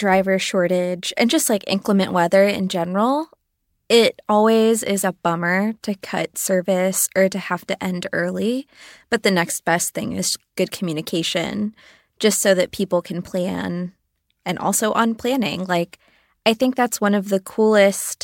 driver shortage and just like inclement weather in general. It always is a bummer to cut service or to have to end early, but the next best thing is good communication just so that people can plan and also on planning. Like, I think that's one of the coolest